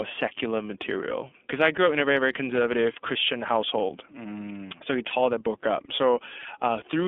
was secular material. Because I grew up in a very, very conservative Christian household. Mm. So he tore the book up. So uh, through